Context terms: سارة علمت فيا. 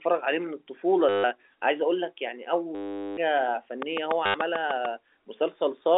بتفرج عليه من الطفولة ده عايز أقول لك يعني أول حاجة فنية هو عملها مسلسل سارة